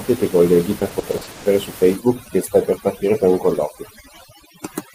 e ti colleghi per poter scrivere su FaceBook che stai per partire per un colloquio!